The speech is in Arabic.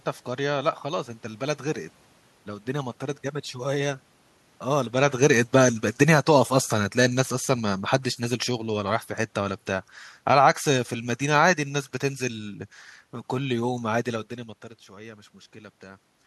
انت في قرية لا خلاص انت البلد غرقت لو الدنيا مطرت جامد شوية اه البلد غرقت بقى الب- الدنيا هتقف اصلا هتلاقي الناس اصلا ما ما حدش نازل شغله ولا رايح في حته ولا بتاع على عكس في المدينه عادي الناس بتنزل كل يوم عادي لو الدنيا مطرت شويه مش مشكله بتاع